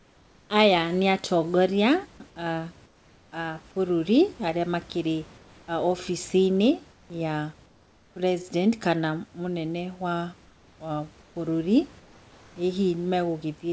Aya nĩ atongoria aah a bũrũri arĩa makĩrĩ obici-inĩ ya president kana mũnene wa bũrũri hihi megugĩthiĩte